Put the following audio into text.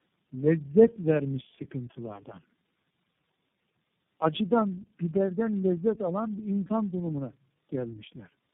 lezzet vermiş sıkıntılardan. Acıdan, biberden lezzet alan bir insan durumuna gelmişler.